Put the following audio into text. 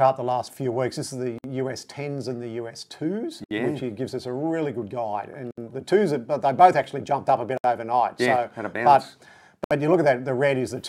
chart the last few weeks. This is the US 10s and the US 2s, yeah. which gives us a really good guide. And the 2s, are, they both actually jumped up a bit overnight. Yeah, so, had a bounce. But, but you look at that, the red is the